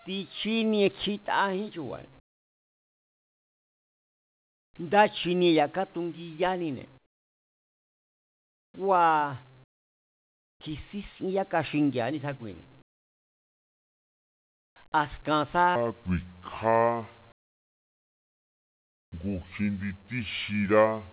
tichínie kjitajín chu̱ba̱ne̱, ndá chinie ya̱a katungiyánine̱. Kua̱ ki̱sín sin yáka xingi̱a̱á ni̱sákuine̱, askan sá ku̱i̱kjá, ngu kjindi tíjira